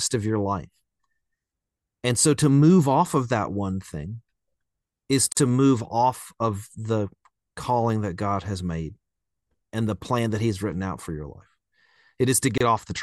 of your life. And so to move off of that one thing is to move off of the calling that God has made and the plan that He's written out for your life. It is to get off the